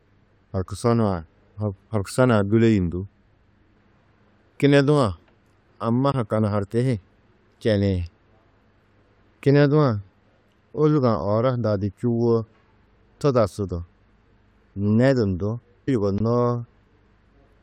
horkusa nuã dûliyundú. Kinedu-ã amma ha kanaharti hi čeni. Kinedu-ã ôlugo-ã oora hundɑ͂ čùwo: tadasudu, nedundú, yugonnoo,